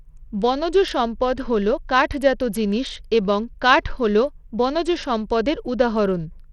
বনজ সম্পদ হল কাঠজাত জিনিস এবং কাঠ হলো বনজ সম্পদের উদাহরণ